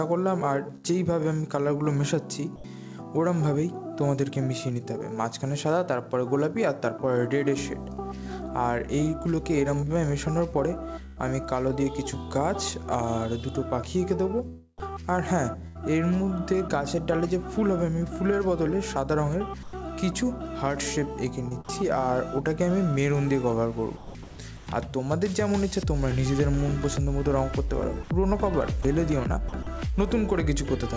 করলাম আর যেইভাবে আমি কালারগুলো মেশাচ্ছি ওরমভাবেই তোমাদেরকে মিশিয়ে নিতে হবে মাঝখানে সাদা তারপরে গোলাপি আর তারপরে রেডের শেড আর এইগুলোকে এরমভাবে মেশানোর পরে আমি কালো দিয়ে কিছু গাছ আর দুটো পাখি এঁকে দেবো আর হ্যাঁ এর মধ্যে গাছের ডালে যে ফুল হবে আমি ফুলের বদলে সাদা রঙের কিছু হার্ট শেপ এঁকে নিচ্ছি আর ওটাকে আমি মেরুন দিয়ে কভার করব। আর তোমাদের যেমন ইচ্ছে তোমরা নিজেদের মন পছন্দ মতো রঙ করতে পারো পুরোনো কভার ফেলে দিও না নতুন করে কিছু করতে